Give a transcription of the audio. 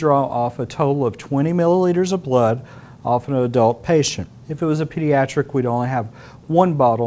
draw off a total of 20 milliliters of blood off an adult patient. If it was a pediatric, we'd only have one bottle,